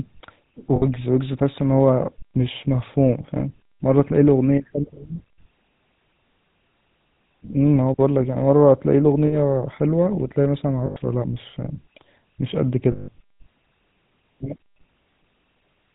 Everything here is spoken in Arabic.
ويجز ويجز تحس ان هو مش مفهوم فاهم مرة تلاقي له أغنية أمم، ما هو بقول لك يعني مرة تلاقي له أغنية حلوة وتلاقي مثلا عشرة لا مش مش قد كده